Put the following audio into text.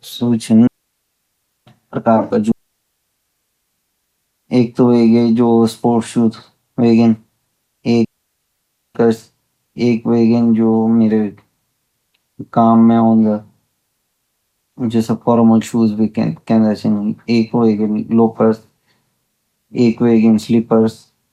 सु चीन प्रकार का एक तो हुइगी स्पोर्ट्स शूज होगीं एक स्नीकर्स ,एक होगीं जो मेरे काम मई ओन्दा जैसे फॉर्मल शूज भी खेड़ा चीन एक होगी लोफर्स एक होएगीं स्लीपर्स